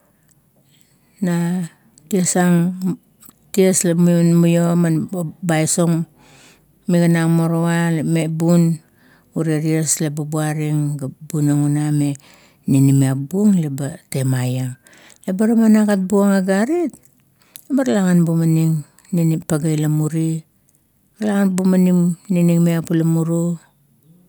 na ties ang, ties laman bais o magana ang morowa me bun, urie ties laba puaring ga bunang una me ninimiap bung ba temaieng. Eba na man agat buong agarit rala gan bumaning pagea ila muru, talagan bumaning ninimiap ula muru,